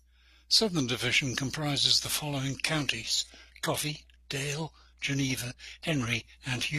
Southern Division comprises the following counties: Coffee, Dale, Geneva, Henry, and